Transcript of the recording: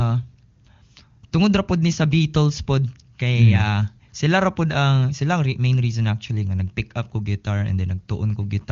tungod ra pod ni sa Beatles pod kay mm. uh, sila ra pod ang sila ang re- main reason actually nga nag-pick up ko guitar and then nagtuon ko guitar